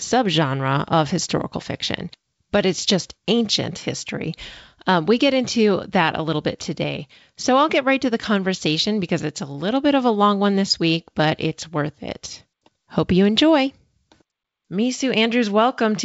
subgenre of historical fiction, but it's just ancient history. Um, we get into that a little bit today. So I'll get right to the conversation because it's a little bit of a long one this week, but it's worth it. Hope you enjoy. Mesu Andrews, welcome to